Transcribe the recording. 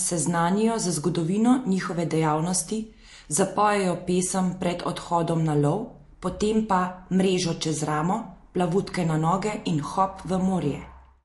seznanijo z zgodovino njihove dejavnosti, zapojejo pesem pred odhodom na lov, potem pa mrežo čez ramo, plavutke na noge in hop v morje!